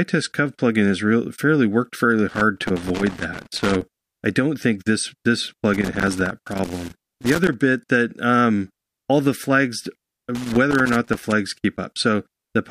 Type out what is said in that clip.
PyTest Cov plugin is real fairly worked fairly hard to avoid that. So I don't think this this plugin has that problem. The other bit that um, all the flags, whether or not the flags keep up. So the